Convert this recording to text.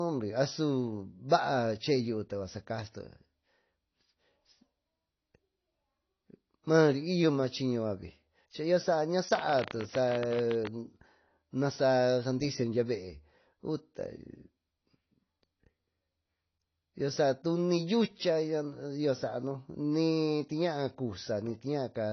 noombre asu baa cheyuuta yucua sa kasito maa y yo maa chiño yucuavi y yo saa ñasaate saa nasia sandisiyo dyia vee utale y yo saa ni yucha ni tu ñaa cusa nitiñaa